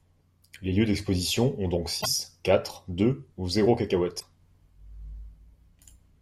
Les lieux d’exposition ont donc six, quatre, deux ou zéro cacahuètes.